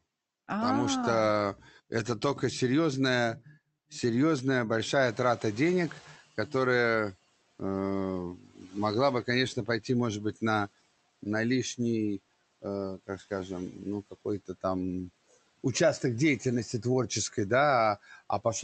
Потому а. что это только серьезная, серьезная большая трата денег, которая э, могла бы, конечно, пойти, может быть, на, на лишний, э, так скажем, ну, какой-то там участок деятельности творческой, да, а, а пошло